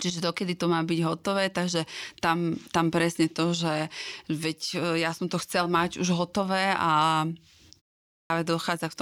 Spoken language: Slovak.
Čiže dokedy to má byť hotové, takže tam, tam presne to, že veď e, ja som to chcel mať už hotové a práve dochádza k